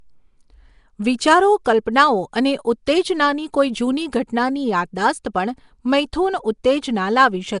વિચારો, કલ્પનાઓ અને ઉત્તેજનાની કોઈ જૂની ઘટનાની યાદદાસ્ત પણ મૈથૂન ઉત્તેજના લાવી